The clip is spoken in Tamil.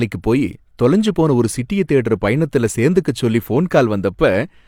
மலைக்கு போய் தொலைஞ்சு போன ஒரு சிட்டிய தேடுற பயணத்துல சேர்ந்துக்கச் சொல்லி போன்கால் வந்தப்ப